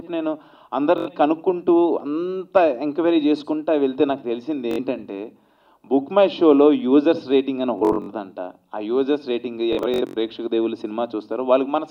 చెప్పి నేను అందరినీ కనుక్కుంటూ అంత ఎంక్వైరీ చేసుకుంటూ వెళ్తే నాకు తెలిసింది ఏంటంటే బుక్ మై షోలో యూజర్స్ రేటింగ్ అని ఒకటి ఉంటుందంట ఆ యూజర్స్ రేటింగ్ ఎవరైతే ప్రేక్షక దేవులు సినిమా చూస్తారో వాళ్ళకి మనసుకు